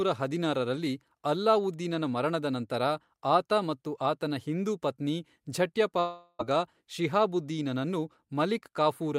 ಹದಿನಾರರಲ್ಲಿ, ಅಲ್ಲಾವುದ್ದೀನನ ಮರಣದ ನಂತರ, ಆತ ಮತ್ತು ಆತನ ಹಿಂದೂ ಪತ್ನಿ ಝಟ್ಯಪಾಲಿಯ ಮಗ ಶಿಹಾಬುದ್ದೀನನನ್ನು ಮಲಿಕ್ ಕಾಫೂರನು